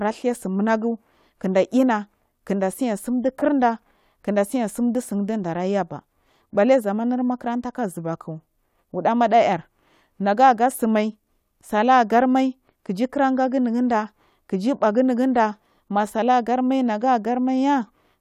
kra dhai sumun agu kinda ina kinda tsiya sumdir rda kinda tsiya tsun distun derayaba bale zamanin makarantak azubak wuɗamaɗaar nagaja ta imai suagarmai kiji kragha ghunu ghinda kiti ɓuguwnughida masellagar mai naga gharmaiya